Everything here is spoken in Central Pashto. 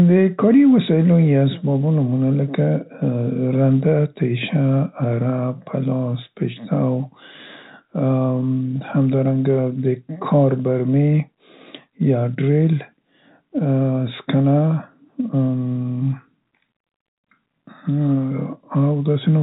د کاري وسیلو یا اسبابو نومونه لکه رنده، تیشه اره، پلاس، پیچتو، اام، همدارنګه د کار برمې یا ډریل، سکنه ا، ام، ا ا، او داسې